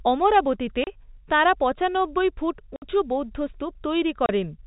অমরাবতীতে তাঁরা পঁচানব্বই ফুট উঁচু বৌদ্ধ স্তূপ তৈরি করেন।